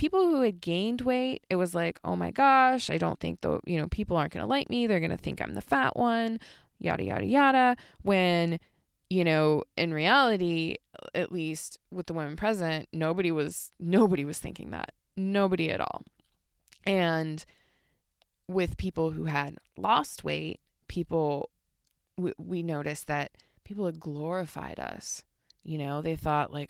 people who had gained weight, it was like, "Oh my gosh, I don't think the, you know, people aren't going to like me. They're going to think I'm the fat one." yada yada yada when you know in reality at least with the women present nobody was nobody was thinking that nobody at all and with people who had lost weight people we, we noticed that people had glorified us. You know, they thought like,